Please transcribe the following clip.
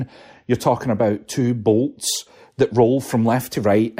you're talking about two bolts that roll from left to right,